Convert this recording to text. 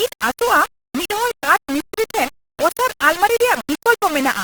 ᱤᱧ ᱟᱥᱚᱜᱼᱟ ᱢᱤᱫ ᱦᱚᱲ ᱠᱟᱴᱷ ᱢᱤᱥᱛᱨᱤ ᱴᱷᱮᱱ ᱚᱥᱟᱨ ᱟᱞᱢᱟᱹᱨᱤ ᱨᱮᱭᱟᱜ ᱵᱤᱠᱚᱞᱯᱚ ᱢᱮᱱᱟᱜᱼᱟ